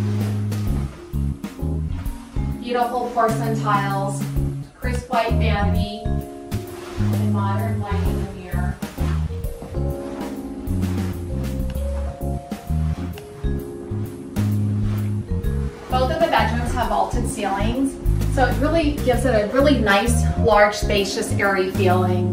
Beautiful porcelain tiles, crisp white vanity, both of the bedrooms have vaulted ceilings, so it really gives it a really nice, large, spacious, airy feeling.